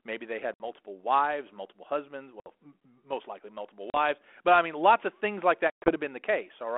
Maybe they had multiple wives, multiple husbands. Well, m- most likely multiple wives. But I mean, lots of things like that could have been the case, all